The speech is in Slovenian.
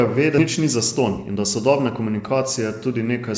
je vedeti, nič ni zastonj in da sodobne komunikacije tudi nekaj